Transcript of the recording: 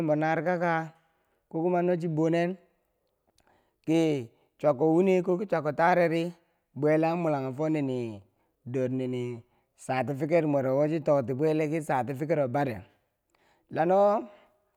naar ka ka, ko kuma nochi bonen ki chwyako wine koku chwyako tareri bwe lee an mulanghum fo ni ni dor nini certificate mwero wo toktiki bwe lee ki certificate of bareu lano